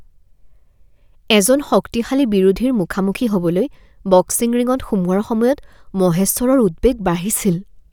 এজন শক্তিশালী বিৰোধীৰ মুখামুখি হ'বলৈ বক্সিং ৰিঙত সোমোৱাৰ সময়ত মহেশ্বৰৰ উদ্বেগ বাঢ়িছিল